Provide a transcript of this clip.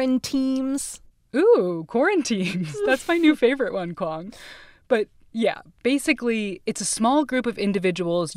quaranteams. Ooh, quaranteams. That's my new favorite one, Kwong. But yeah, basically, it's a small group of individuals